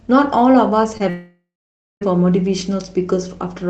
not all of us have for motivational Speakers after